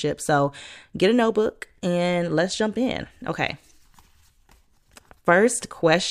so get a notebook and let's jump in okay first question